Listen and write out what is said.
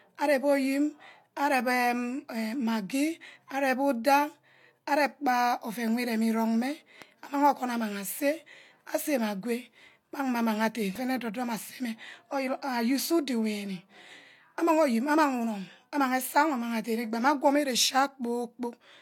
arep oyim arep eh maggi areo udoh, arep-bah ouen wor udumi irong-meh among ogun amang asch, aseh meh agure amang meh amang aderi- ouen edudum asemeh are use ubai ewini, amang oyim, amang unum, amang egeh wor adeni gba agwor ma. ere-chi wor kpor-kpork